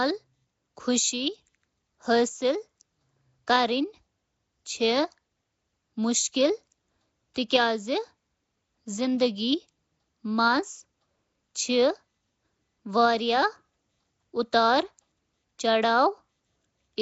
تہٕ یہٕ ہیکہِ